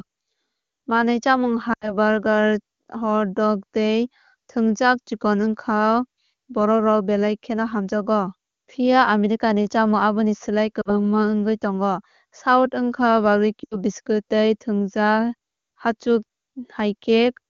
Manui chamung hai burger hot dog tei thwngjak chikon wngkha borokrok belai kheno hamjakgo. Phiya American ni chamung aboni slai kwbangma wngwi thango. South wngkha barbecue biskut tei thwngjak hachwk hai khe